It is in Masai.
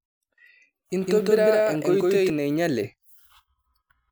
Intobira enkoitoi nainyale?